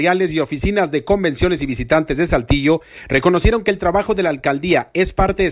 y oficinas de convenciones y visitantes de Saltillo reconocieron que el trabajo de la alcaldía es parte